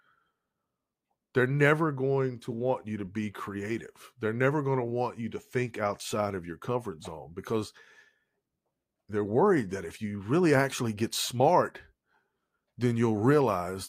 They're never going to want you to be creative. They're never going to want you to think outside of your comfort zone because they're worried that if you really actually get smart, then you'll realize